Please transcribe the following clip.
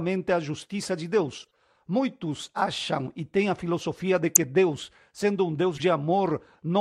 a justiça de Deus. Muitos acham e têm a filosofia de que Deus, sendo um Deus de amor, não